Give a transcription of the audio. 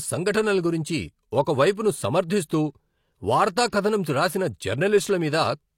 సంఘటనల గురించి ఒక వైపును సమర్ధిస్తూ వార్తాకథనం రాసిన జర్నలిస్టుల మీద